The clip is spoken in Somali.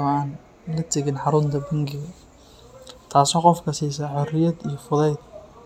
aan la tagin xarunta bangiga, taasoo qofka siisa xoriyad iyo fudayd.